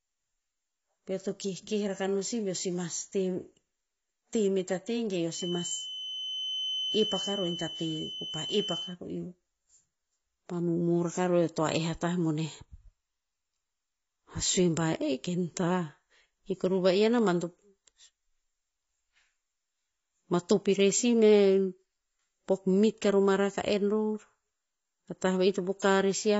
Pe eo to kehkeh rakah no sih beo si mas te- te me ta te ge eo si mas, ep akah ro in ta te. Ko pa ep aka ro eo. Pa momor aka ro eo he toa eh a tah boneh. Pa sue bah eh ken tah. I kuru va'ih a naban to matop irer sih mea pok mit karo ma rar ka en ror. Pa tah va'ih to poka rer si a